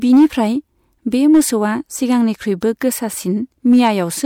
बिनिफ्राय बे मोसौआ सिगांनिख्रुइबो गोसासिन 'मियायावव'सो